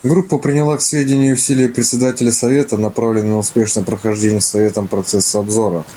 Группа приняла к сведению усилия Председателя Совета, направленные на успешное прохождение Советом процесса обзора.